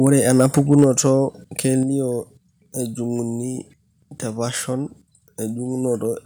Ore enapukunoto keilio ejung'uni tepashon enjung'oto